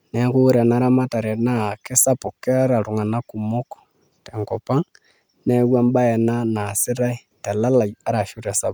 neeku ore ena ramatare naa kesapuk keeta iltung'anak kumok tenkop ang' neeku embaye ena naasitai telalai ashu tesapuko